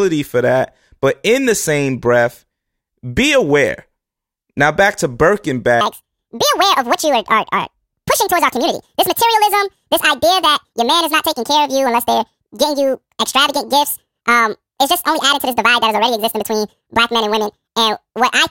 for that. But in the same breath, be aware. Now back to Birkin bags. Be aware of what you are are are pushing towards our community. This materialism, this idea that your man is not taking care of you unless they're getting you extravagant gifts. Um, it's just only adding to this divide that is already existing between black men and women. And what I